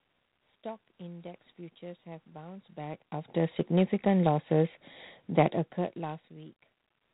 stock index futures have bounced back after significant losses that occurred last week